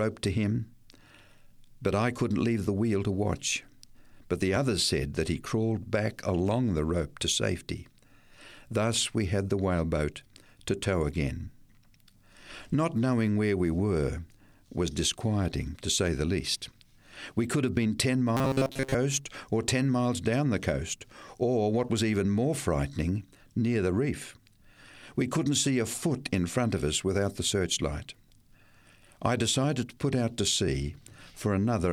rope to him, but I couldn't leave the wheel to watch. But the others said that he crawled back along the rope to safety. Thus we had the whaleboat to tow again. Not knowing where we were was disquieting, to say the least. We could have been 10 miles up the coast or 10 miles down the coast, or, what was even more frightening, near the reef. We couldn't see a foot in front of us without the searchlight. I decided to put out to sea for another